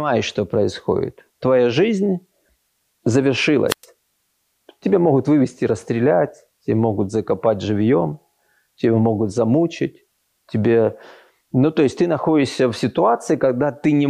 что происходит. Твоя жизнь завершилась. Тебя могут вывести, расстрелять, тебя могут закопать живьем, тебя могут замучить, тебе... Ну, то есть ты находишься в ситуации, когда ты не